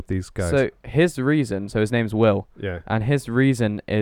these guys? So his reason, so his name's Will. Yeah. And his reason is